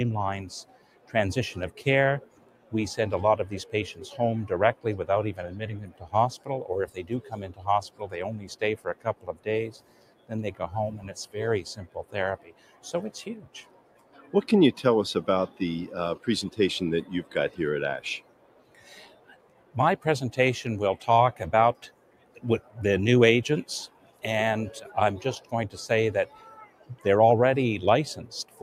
streamlines transition of care. We send a lot of these patients home directly without even admitting them to hospital, or if they do come into hospital, they only stay for a couple of days, then they go home, and it's very simple therapy. So it's huge. What can you tell us about the uh, presentation that you've got here at ASH? My presentation will talk about the new agents, and I'm just going to say that they're already licensed